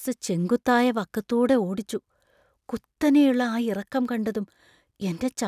ചെങ്കുത്തായ വക്കത്തൂടെ ഓടിച്ചു, കുത്തനെയുള്ള ആ ഇറക്കം കണ്ടതും എന്‍റെ